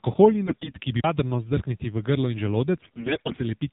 Alkoholni napitki bi jadrno zdrkniti v grlo in želodec, ne pa se lepiti